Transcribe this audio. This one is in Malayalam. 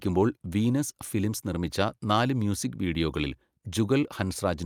വീനസ് ഫിലിംസ് നിർമ്മിച്ച നാല് മ്യൂസിക് വീഡിയോകളിൽ, ജുഗൽ ഹൻസ്രാജിനൊപ്പം